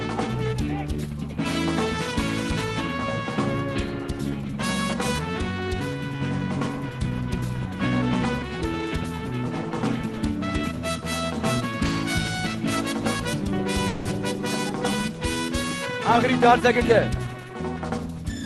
आखिरी चार सेकंड है